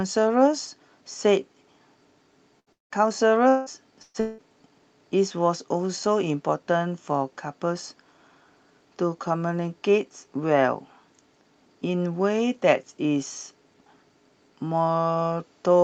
counselors said counselors said it's was also important for couples to communicates well in way that is